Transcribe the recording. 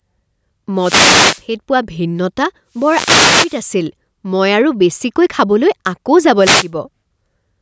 মৎস্য বুফেত পোৱা ভিন্নতা বৰ আচৰিত আছিল! মই আৰু বেছিকৈ খাবলৈ আকৌ যাব লাগিব।